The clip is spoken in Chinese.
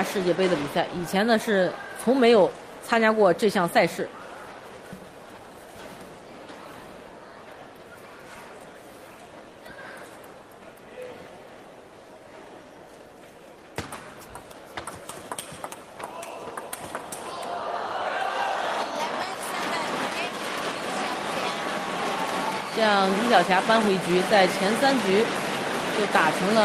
世界杯的比赛，以前呢是从没有参加过这项赛事。将李晓霞扳回一局，在前三局就打成了